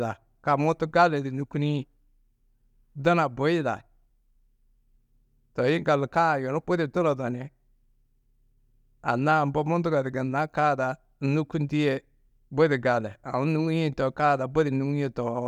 yida. Ka mundu gali di nûkunĩ duna bui yida. Toi yiŋɡaldu ka-ã yunu budi dunodo ni anna-ã mbo mundugo di gunna ka ada nûkundie budi gali, aũ nûŋiĩ to ka ada budi nûŋie tohoo